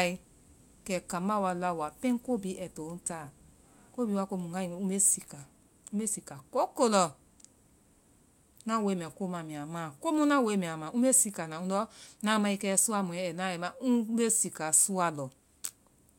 kɛ kambá wa laowa pɛŋ to bhíí ɛi to ŋ táa. Ko bhíí wa komu ŋgae ŋ bee sika. ŋ bee sika kooko lɔ. Ŋna woe ko ma mbɛ a maã, komu na woe mbɛ maã ŋbee sika na ŋndɔ ŋnaã mae kɛ sua mɔɛ ɛi naa ɛi na, ŋbee sika sua lɔ.